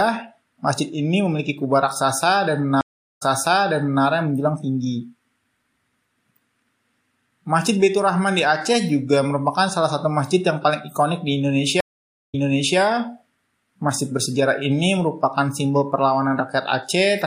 megah, masjid ini memiliki kubah raksasa dan menara yang menjulang tinggi. Masjid Baitur Rahman di Aceh juga merupakan salah satu masjid yang paling ikonik di Indonesia. Masjid bersejarah ini merupakan simbol perlawanan rakyat Aceh